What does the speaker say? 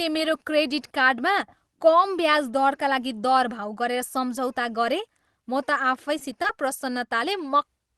मेरो क्रेडिट कार्डमा कम ब्याज दरका लागि दरभाउ गरेर सम्झौता गरेँ, म त आफैसित प्रसन्नताले मख्ख